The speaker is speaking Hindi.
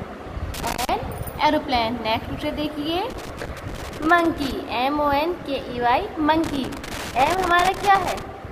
एन एरोप्लेन नेक्स्ट दूसरे देखिए मंकी एम ओ एन के ई वाई मंकी एम हमारा क्या है